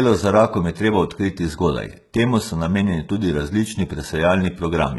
za rakom je treba odkriti zgodaj, temu so namenjeni tudi različni presejalni programi.